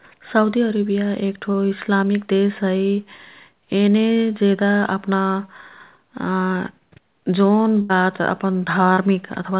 Saudi Arabia एक्ठो Islamic देश है। येने जेदा अप्ना जोन बात अपन धार्मिक अथवा